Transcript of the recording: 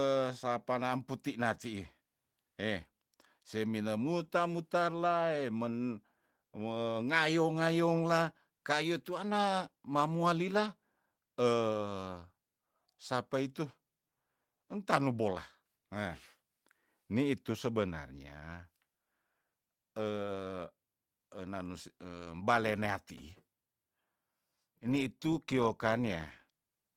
sapanam putina tiih heh seminemut tamutarlae men engayong- ngayong la kayo tuana mamua lila sapa itu entanu bola hah nitu sebenarnya enanosi em balinea tiih nitu kio kan yah